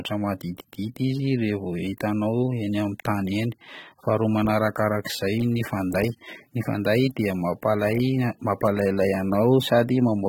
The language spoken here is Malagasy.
madintidinty izy raha vao hitanao eny amin'ny tany eny; faharoa manarakarak'izay ny fanday, ny fanday dia mampalay- mampalailay anao sady mamoaka